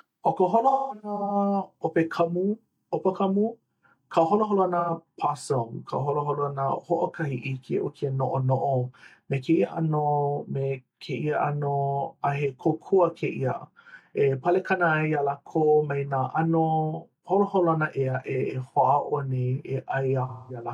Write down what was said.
ʻo ka holoholona ʻopekamu ʻopakuma ka holoholona opossum ka holoholona hoʻokahi i hiki iaʻu ke noʻonoʻo me kēia ʻano me kēia ʻano a he kōkua kēia e palekana ai iā lākou mai nā ʻano holoholona ʻē aʻe e hoʻāʻo nei e ʻai